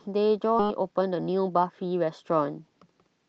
Dejon opened a new Barfi restaurant